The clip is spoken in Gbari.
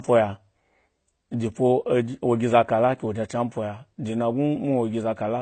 ya, jepo eh wo gi za kala kewo jna chnan po ya, jena gnu nuhni wo giza kalla,